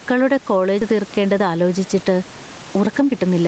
മക്കളുടെ കോളേജ് അടച്ചുതീർക്കേണ്ടത് ആലോചിച്ചിട്ട് ഉറക്കം കിട്ടുന്നില്ല.